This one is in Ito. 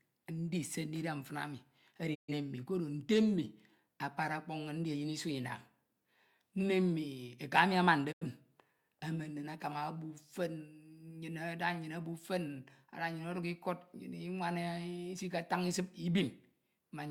ndise ndide mfin ami edi nne mmi koro nte mmi akpade ọkpọñ inñ. ndi eyin isua inañ. Nne mmi eka emu amamde iun emen min akama obuk nnyin ada nnyin obo ufen ada. nnyin oduk ikod nnyin inwana idem isiketan isip ibim mbak